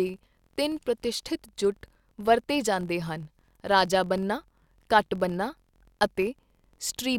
ਦੇ ਤਿੰਨ ਪ੍ਰਤਿਸ਼ਠਿਤ ਜੁੱਟ ਵਰਤੇ ਜਾਂਦੇ ਹਨਃ ਰਾਜਾਬੰਨਾ, ਕਟਬੰਨਾ ਅਤੇ